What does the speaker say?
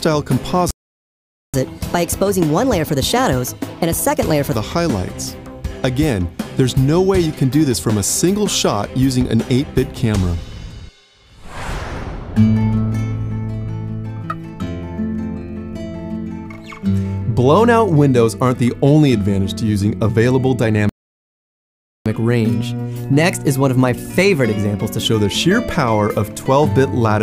composite by exposing one layer for the shadows and a second layer for the highlights. Again, there's no way you can do this from a single shot using an 8-bit camera. Blown out windows aren't the only advantage to using available dynamic range. Next is one of my favorite examples to show the sheer power of 12-bit